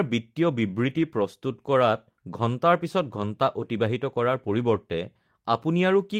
বিত্তীয় বিবৃতি প্ৰস্তুত কৰাত ঘণ্টাৰ পিছত ঘণ্টা অতিবাহিত কৰাৰ পৰিৱৰ্তে আপুনি আৰু কি